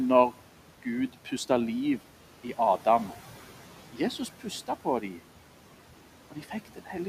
når Gud pusta liv i Adam. Jesus pusta på de, og de fikk Den hellige